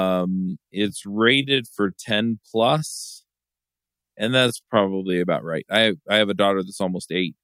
Um, it's rated for 10 plus, and that's probably about right. I have, I have a daughter that's almost eight,